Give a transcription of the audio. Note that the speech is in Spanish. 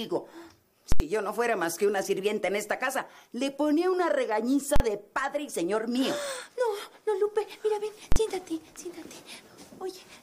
Si yo no fuera más que una sirvienta en esta casa, le ponía una regañiza de padre y señor mío. No, no, Lupe. Mira, ven, siéntate, siéntate. Oye,